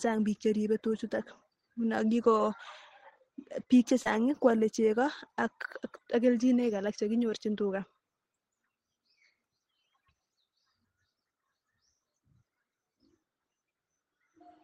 bik Cheribe tuchuton ngunon bik chechang Kwale chego ak kelchinoik alak chekinyoru tuga